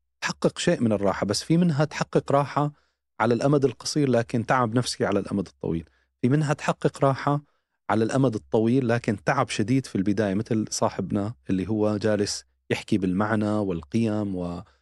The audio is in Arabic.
تحقق شيء من الراحه بس في منها تحقق راحه على الامد القصير لكن تعب نفسي على الامد الطويل في منها تحقق راحه على الامد الطويل لكن تعب شديد في البدايه مثل صاحبنا اللي هو جالس يحكي بالمعنى والقيم و